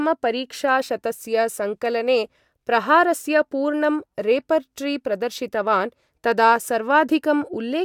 प्रथमपरीक्षाशतस्य संकलने प्रहारस्य पूर्णं रेपर्टरी प्रदर्शितवान्, तदा सर्वाधिकं